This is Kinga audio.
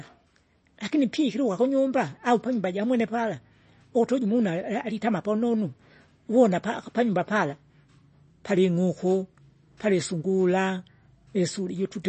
lakini pi- ikiluka kunyumba, au panyumba jamwene pala ukutu uju umuna ali- alitama pononu, uona paka panyumba pala pali ing'uku, pali isungura, isuli jutute